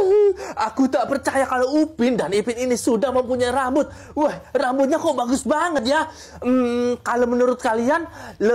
aku tak percaya kalau Upin dan Ipin ini sudah mempunyai rambut. Wah, rambutnya kok bagus banget ya. Hmm, kalau menurut kalian